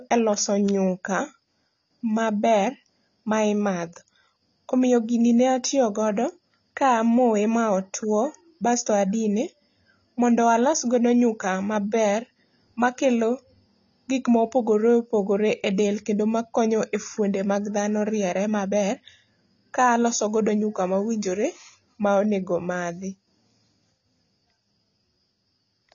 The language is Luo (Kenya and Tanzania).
e loso nyuka maber ma imadho. Omiyo gini ne atiyogodo ka amoye ma otwo basto adine mondo alosgodo nyuka maber makelo gik mopogore opogore e del. Kendo makonyo e fuonde mag dhano riere maber ka alosogodo nyuka maowinjore maonego omadhi.